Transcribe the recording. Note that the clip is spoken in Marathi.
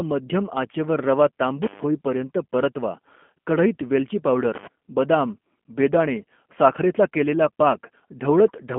मध्यम आचेवर रवा तांबूस होईपर्यंत परतवा, कढईत वेलची पावडर बदाम बेदाणे साखरेचा केलेला पाक ढवळत